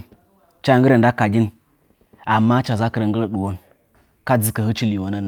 hɨcha nggɨrə nda kadin amma hɨcha zakɨrə nggɨrə ɗuwon ka dzɨkə liwonənna